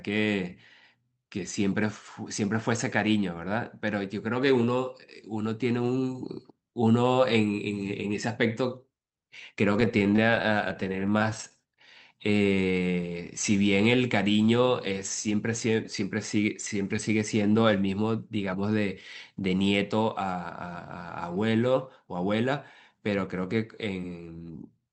que, que siempre, fu- siempre fue ese cariño, ¿verdad? Pero yo creo que uno, uno tiene un, uno en, en en ese aspecto creo que tiende a, a tener más, eh, si bien el cariño es siempre, sie- siempre, sigue, siempre sigue siendo el mismo, digamos, de, de nieto a, a- a abuelo o abuela, pero creo que en-